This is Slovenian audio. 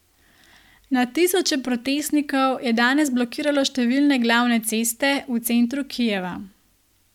Na tisoče protestnikov je danes blokiralo številne glavne ceste v centru Kijeva.